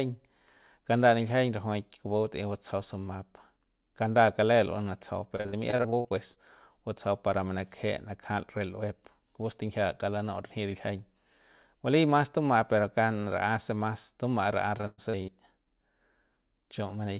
kanda niljiañ kupu buetꞌei butsajau sumaap kanda kale luei natsajau pero de miat rapu pues batsajau manakje nakjal re lꞌuep kupu stinjia kauk lanunt ranji riljiañ bali mas tumaꞌa pe kauk ranꞌa se mas tumaꞌa ranꞌa re nuseiñg chumani.